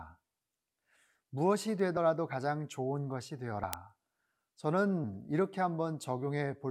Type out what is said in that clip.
무엇이 되더라도 가장 좋은 것이 되어라. 저는 이렇게 한번 적용해 볼